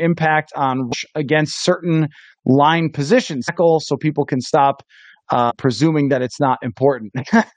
impact on rush against certain line positions, tackle, so people can stop uh, presuming that it's not important?